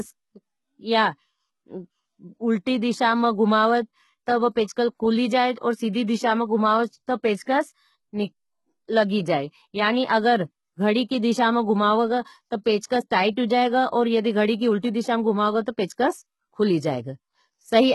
गडी की दिशाम में गुमावग, तो पेजकस ताइट होगा, और गडी की उल्टी दिशाम में गुमावग, तो पेजकस खुली जाएगा।